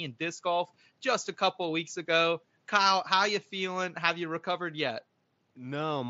in disc golf just a couple of weeks ago. Kyle, how you feeling? Have you recovered yet? No,